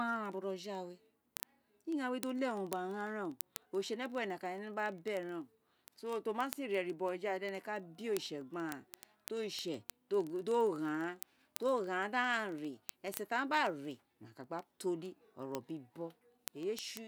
ran bojo ghawé, ighaan di o leghe urun gba ghan ren o oritsẹ nebuwẹ nọkan owun ene no be ren o toro tuo ma si ré eri bojoghawé were ene ka be oritse di oritse do gho aghan, do gho aghan di aghan ré esen ti aghan gba ré a wa gba esen wé to li ni oro bibọ eyi owun re sé